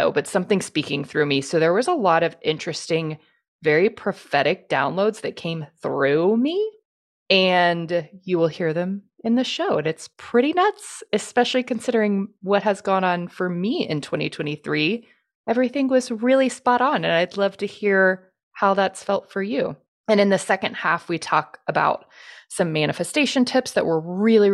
know, but something speaking through me. So there was a lot of interesting, very prophetic downloads that came through me. And you will hear them in the show. And it's pretty nuts, especially considering what has gone on for me in 2023. Everything was really spot on. And I'd love to hear how that's felt for you. And in the second half, we talk about some manifestation tips that were really,